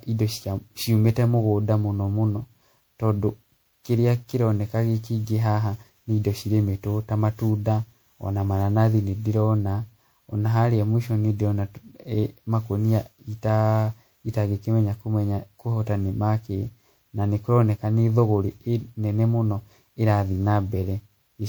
indo cia , ciumĩte mũgũnda mũno mũno , tondũ kĩrĩa kĩroneka gĩ kĩingĩ haha nĩ indo cirĩmĩtwo ta matunda, ona mananathi nĩ ndĩrona, ona harĩa mũico nĩ ndĩrona makũnia ta, itangĩkimenya kũhota kũmenya nĩ ma kĩ, na nĩ kũroneka nĩ thũgũrĩ nene mũno ĩrathiĩ na mbere